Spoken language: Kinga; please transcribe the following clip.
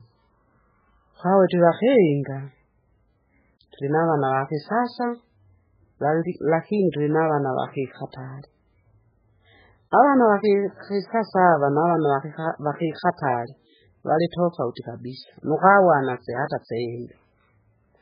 Kwawe twivakinga, tulinavana vakisasa laluli lakini tulinavana vakikatale. Avana vaki- kisasa avanavana vakika- vakikatale, valitofauti kabisa, nukawana tse ata tsembe.